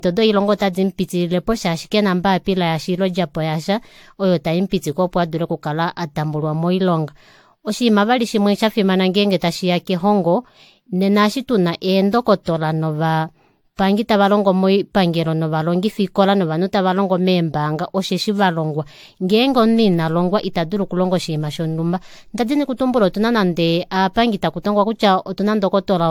doilonga otadiimupitililepo shaashi kena ombapila yasha ile ondjapo yasha oyo taimupitike opo akale atambulwa moilonga oshiima vali shimwe shafimana ngenge tashiya kelongo nnea eshi tuna eendokotola novapangi tavalongo moipangelo novalongifikila novanhu tava longo meembaanga osheshi valongwa ngenge omunhu ina longwa ita dulu okulonga oshinima shonumba ndadini okutumbula otuna nande otuna nande aapangi takutongwa kutya otuna ndokotola